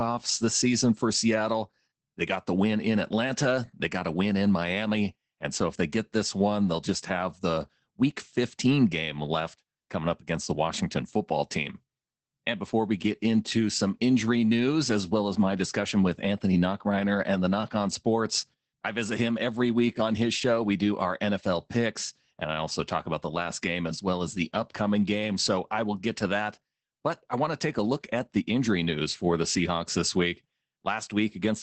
kickoffs this season for Seattle. They got the win in Atlanta, they got a win in Miami. And so if they get this one, they'll just have the week 15 game left coming up against the Washington football team. And before we get into some injury news, as well as my discussion with Anthony Knockreiner and the Knock on Sports, I visit him every week on his show. We do our NFL picks, and I also talk about the last game as well as the upcoming game. So I will get to that. But I want to take a look at the injury news for the Seahawks this week. Last week against